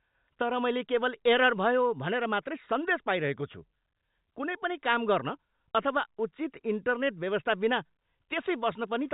तर मैले केवल एरर भयो भनेर मात्रै सन्देश पाइरहेको छु। कुनै पनि काम गर्न अथवा उचित इन्टरनेट व्यवस्थाबिना त्यसै बस्न पनि